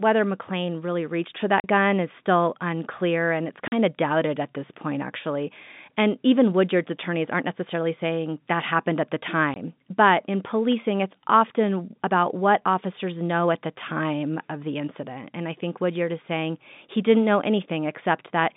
whether McClain really reached for that gun is still unclear and it's kind of doubted at this point, actually. And even Woodyard's attorneys aren't necessarily saying that happened at the time. But in policing, it's often about what officers know at the time of the incident. And I think Woodyard is saying he didn't know anything except that